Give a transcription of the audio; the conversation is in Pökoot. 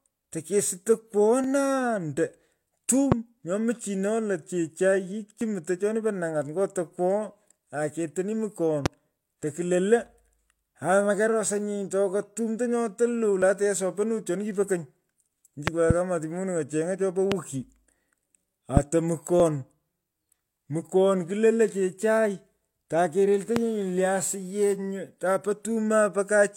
takesut tokwoghoo naa ando tum nyo mchino lo chechai. kimutei choni po mnangat ngo tokwogho aketani mukon toku lolo. aa. Makerosanyinye toko tumto nyoto lou. ata yee sopanut choni kipo kony enchikwa kamati moning acheng’a chopo wiki ato mukon. mukon kulolo chechai. Takerette nyu le asiyech nyu tapo tumaa po kaa